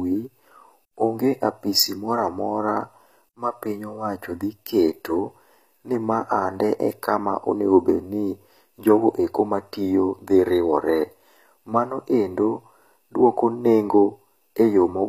,onge apisi moro amora ma piny owacho dhi keto ni ma ande e kama onego bed ni jogo eko ma tiyo dhi riwore, mano endo duoko nengo e yoo